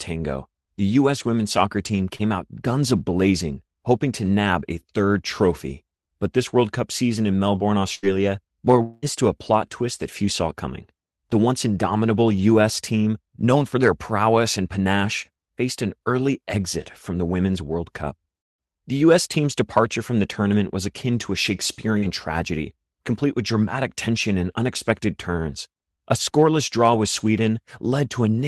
tango, the U.S. women's soccer team came out guns a blazing, hoping to nab a third trophy. But this World Cup season in Melbourne, Australia, bore witness to a plot twist that few saw coming. The once indomitable U.S. team, known for their prowess and panache, faced an early exit from the Women's World Cup. The U.S. team's departure from the tournament was akin to a Shakespearean tragedy, complete with dramatic tension and unexpected turns. A scoreless draw with Sweden led to a nail